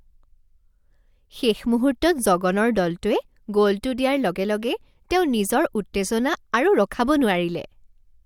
শেষ মুহূৰ্তত জগনৰ দলটোৱে গ'লটো দিয়াৰ লগে লগে তেওঁ নিজৰ উত্তেজনা আৰু ৰখাব নোৱাৰিলে